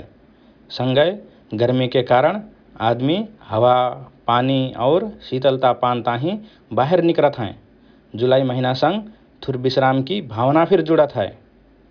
। सँगए, गर्मीके कारण आदमि हावा, पानी और शीतलता पान ताहिँ बाहेर निकरत हएँ । जुलाई महिनासँग थुर विश्रामकि भावना फिर जुडत हए ।